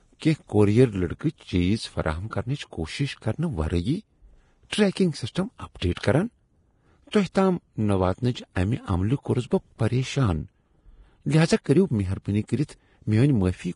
کینٛہہ کورئیر لڑکہٕ چیز فراہم کرنٕچ کوٗشش کرنہٕ ورٲے ٹریکنگ سسٹم اَپڈیٹ کران تۄہِہ تام نہَ واتناونٕچہ اَمِہ عملہ کورُس بہٕ پریشان لہذا کٔرِو مہربٲنی کٔرِتھ میٲنۍ معٲفی